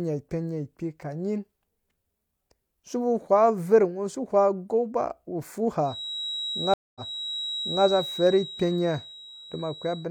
nya ikpenya ikpe ka nyin sivu hwangɔ uverh ngɔ si hwa ngɔ agɔu ba utu ha nga ferhe ikpenyɛ on akwei agɔu